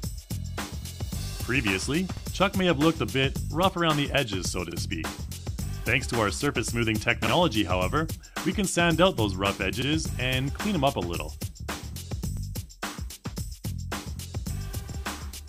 Previously, Chuck may have looked a bit rough around the edges, so to speak. Thanks to our surface smoothing technology, however, we can sand out those rough edges and clean them up a little.